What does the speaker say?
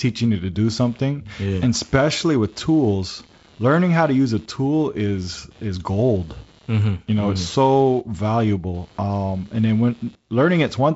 teaching you to do something yeah. and especially with tools learning how to use a tool is is gold mm-hmm. you know mm-hmm. it's so valuable um, and then when learning it's one